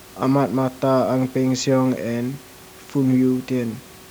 Ahmad Mattar Ang Peng Siong and Phoon Yew Tien